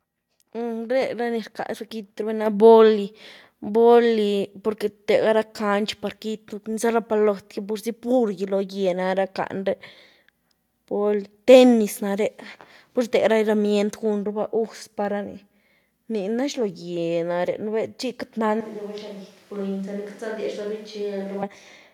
re rani rcaz ru quit ra ni na’ boli, boli, por que te’ga ra canch par quitnu, nicza ra paloty, pur zy pur loo gye nah ra cahn re’, tennis nare’, pur te ra herramient gun raba gus par ranii, ni nazh lo gye nare, chi cat nandiza raba zhin rgyt buny za nicat za, riazh zaru gitchel raba,